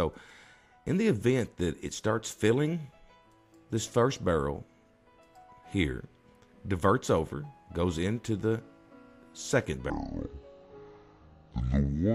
in the event that it starts filling this first barrel here, diverts over, goes into the second barrel, then the water